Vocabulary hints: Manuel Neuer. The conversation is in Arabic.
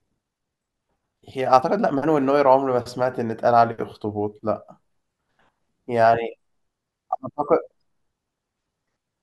هي اعتقد لا مانويل نوير عمري ما سمعت ان اتقال عليه اخطبوط لا يعني اعتقد